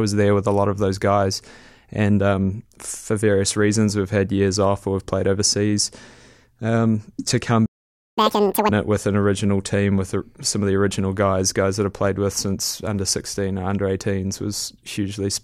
was there with a lot of those guys. And um, for various reasons, we've had years off or we've played overseas. Um, to come back and to win it with an original team with some of the original guys, guys that I played with since under 16 or under 18s was hugely